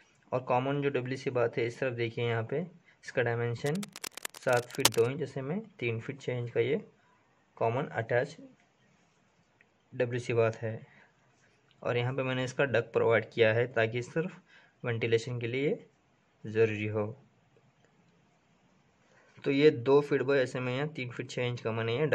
और कॉमन जो W C बात है इस तरफ देखिए यहाँ पे इसका डायमेंशन सात फीट दो इंच जैसे में तीन फीट छः इंच का ये कॉमन अटैच डब्ल्यू सी बात है और यहाँ पे मैंने इसका डक प्रोवाइड किया है ताकि सिर्फ वेंटिलेशन के लिए ज़रूरी हो तो ये दो फीट बाय ऐसे में यहाँ तीन फीट छः इंच का मैंने ये